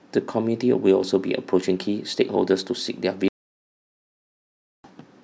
the committee will also be approaching key stakeholders to seek their views